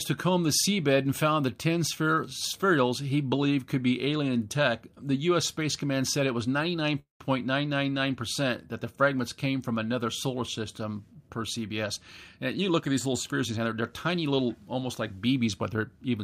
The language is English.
to comb the seabed and found the 10 spher- spherules he believed could be alien tech. The U.S. Space Command said it was 99.999% that the fragments came from another solar system per CBS. And you look at these little spheres, and they're, they're tiny little, almost like BBs, but they're even